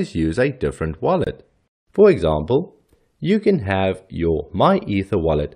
use a different wallet. For example, you can have your My Ether wallet